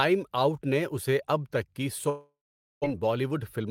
time Out نے اسے اب تک کی سو بالی ووڈ فلموں